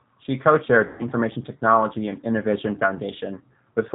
She co-chaired Information Technology and Innovation Foundation with former